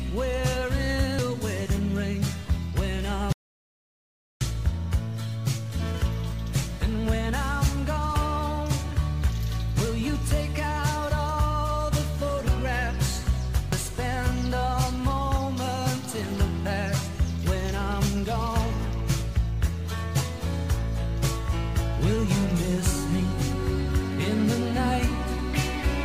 wearing your wedding ring when I'm